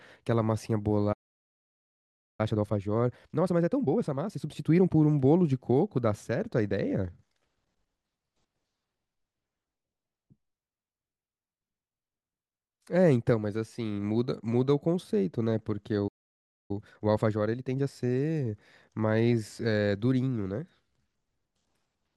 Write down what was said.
Aquela massinha bolacha do alfajor. Nossa, mas é tão boa essa massa, e substituíram por um bolo de coco, dá certo a ideia? É, então, mas assim, muda, muda o conceito, né? Porque o, o alfajor, ele tende a ser mais eh, durinho, né?